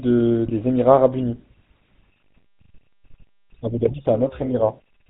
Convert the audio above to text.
de, des Émirats Arabes Unis. Abu Dhabi, c'est un autre Émirat,